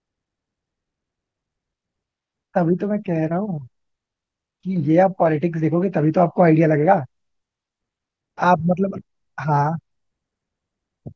तभी तो मैं कह रहा हूँ कि ये आप पॉलिटिक्स देखोगे तभी तो आपको आइडिया लगेगा आप मतलब हाँ